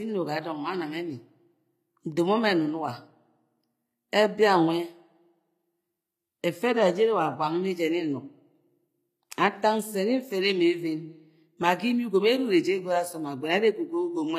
no ga dọng ma nẹmẹ ni ndomo mọ ẹnunuga ebia nwẹ ẹfẹ ẹda dejere wa gwang ne jẹ ni-nuk ga ntak nsẹ ni fẹmẹ ma ẹvẹn